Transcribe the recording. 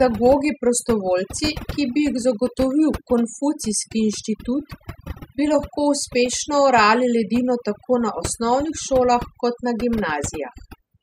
pedagogi prostovoljci, ki bi jih zagotovil Konfucijski inštitut, bi lahko uspešno orali ledino tako na osnovnih šolah kot na gimnazijah.